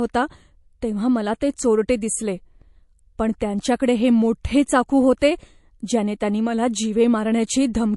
होता तेव्हा मला ते चोरटे दिसले, पण त्यांच्याकडे हे मोठे चाकू होते ज्याने त्यांनी मला जीवे मारण्याची धमकी